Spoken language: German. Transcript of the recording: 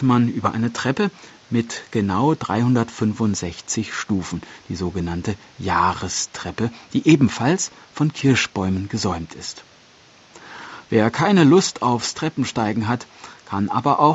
man über eine Treppe mit genau 365 Stufen, die sogenannte Jahrestreppe, die ebenfalls von Kirschbäumen gesäumt ist. Wer keine Lust aufs Treppensteigen hat, kann aber auch